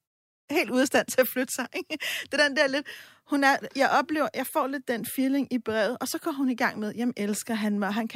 helt ude af stand til at flytte sig. Ikke? Det er den der lidt, hun er, jeg oplever, jeg får lidt den feeling i brevet, og så går hun i gang med, jamen elsker han mig, han kan